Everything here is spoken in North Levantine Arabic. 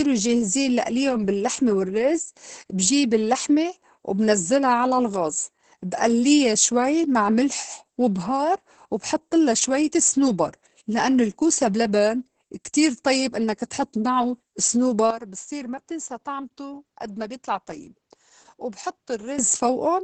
جاهزين لأليُن بالّحمة والرّز بجيب اللّحمة وبنزِّلا على الغاز بألّيا شوي مع ملح وبهار وبحُطلّا شويّة صنوبر لإنو الكوسا بلبن كتير طيب إنّك تحط معو صنوبر بتصير ما بتنسى طعمتو أد ما بيطلع طيّب، وبحط الرّز فوئُن